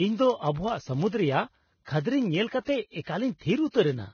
ᱤᱧᱫᱚ ᱟᱵᱚᱣᱟᱜ ᱥᱟᱹᱢᱩᱫ ᱨᱮᱭᱟᱜ ᱠᱷᱟᱹᱫᱽᱨᱤᱧ ᱧᱮᱞ ᱠᱟᱛᱮ ᱮᱠᱟᱞᱤᱧ ᱛᱷᱤᱨ ᱩᱛᱟᱹᱨ ᱮᱱᱟ ᱾